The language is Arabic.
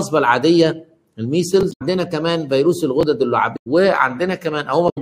العاديه الميسلز عندنا كمان فيروس الغدد اللعابيه وعندنا كمان اهو